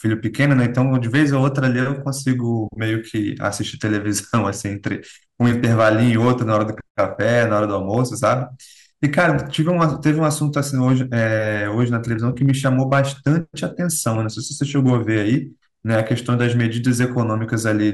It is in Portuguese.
filho pequeno, né? Então, de vez ou outra ali eu consigo meio que assistir televisão, assim, entre um intervalinho e outro, na hora do café, na hora do almoço, sabe? E, cara, tive um, teve um assunto assim hoje, é, hoje na televisão que me chamou bastante atenção. né? Não sei se você chegou a ver aí, né? A questão das medidas econômicas ali